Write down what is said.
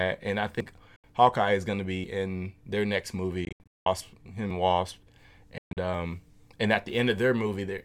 that, and I think Hawkeye is going to be in their next movie, Wasp, him and Wasp, and um, and at the end of their movie,